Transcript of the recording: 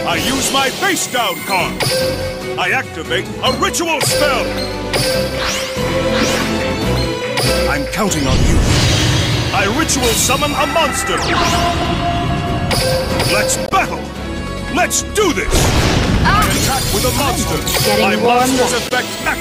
I use my face down card. I activate a ritual spell. I'm counting on you. I ritual summon a monster! Let's battle! Let's do this! Ah. I attack with a monster! My monster's effect